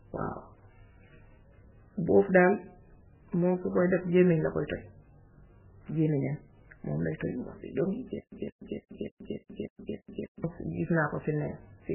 waaw. Bóof daal moom su koo def gémmiñ la koy toj, gémmiñam moom lay toj bóof bi doom ji génn gis naa ko ci nen si